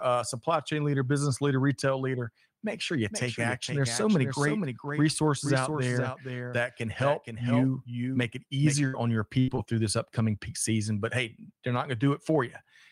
a supply chain leader, business leader, retail leader, make sure you take action. There's so many great resources out there that can help you make it easier on your people through this upcoming peak season. But hey, they're not going to do it for you.